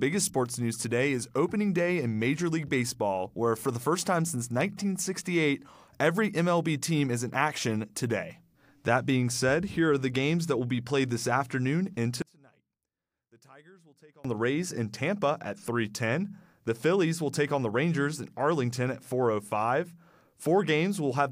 biggest sports news today is opening day in Major League Baseball, where for the first time since 1968, every MLB team is in action today. That being said, here are the games that will be played this afternoon into tonight. The Tigers will take on the Rays in Tampa at 3:10. The Phillies will take on the Rangers in Arlington at 405. Four games will have